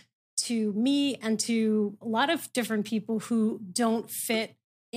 to me and to a lot of different people who don't fit